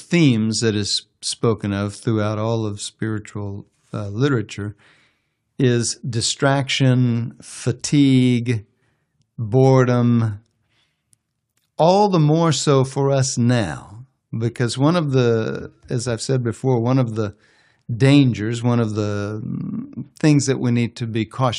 themes that is spoken of throughout all of spiritual uh, literature is distraction, fatigue, boredom, all the more so for us now, because one of the, as I've said before, one of the dangers, one of the mm, things that we need to be cautious